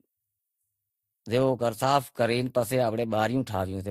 زیووکر صاف کرے پسے آپاں نیں باریوں ٹھاوونڑوں سے،